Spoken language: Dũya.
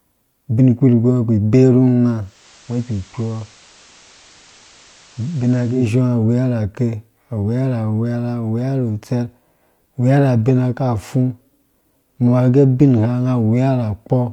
ubinkpurkpi ungo uki ibea ru umga awearake, aweara abina ka fú umbɔ bagɛ ubingha unga